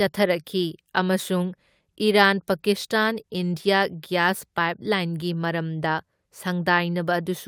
ꯆꯠꯊꯔꯛꯈꯤ ꯑꯃꯁꯨꯡ Iran Pakistan India gas ꯄꯥꯏꯞꯂꯥꯏꯟꯒꯤ ꯃꯔꯝꯗ ꯁꯪꯗꯥꯏꯅꯕ ꯑꯗꯨꯁꯨ